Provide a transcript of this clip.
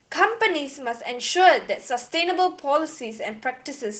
companies must ensure that sustainable policies and practices